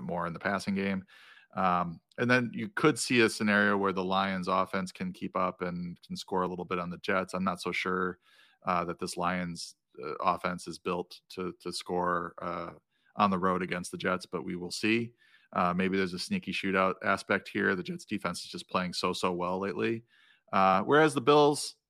more in the passing game. Um, and then you could see a scenario where the Lions offense can keep up and can score a little bit on the Jets. I'm not so sure uh, that this Lions uh, offense is built to, to score uh, on the road against the Jets, but we will see. Uh, maybe there's a sneaky shootout aspect here. The Jets defense is just playing so, so well lately. Uh, whereas the Bills,